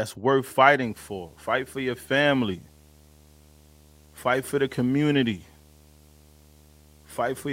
that's worth fighting for. Fight for your family. Fight for the community. Fight for